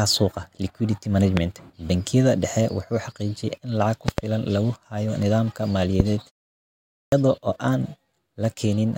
suqa security management bangiyaada daxe wuxuu xojiya maliyadeed iyada oo an la kenin